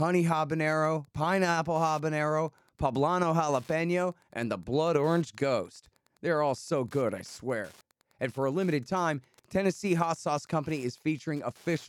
honey habanero, pineapple habanero, poblano jalapeno, and the blood orange ghost. They're all so good, I swear. And for a limited time, Tennessee Hot Sauce Company is featuring official